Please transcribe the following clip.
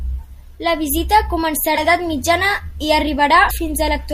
La visita començarà l'Edat Mitjana i arribarà fins a